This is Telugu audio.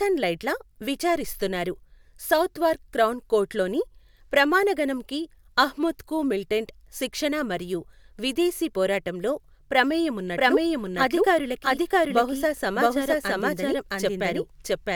లైడ్లా, విచారిస్తున్నారు, సౌత్వార్క్ క్రౌన్ కోర్ట్లోని ప్రమాణగణంకి అహ్మద్కు మిలిటెంట్ శిక్షణ మరియు విదేశీ పోరాటంలో ప్రమేయం ఉన్నట్లు అధికారులకి బహుశా సమాచారం అందిందని చెప్పారు.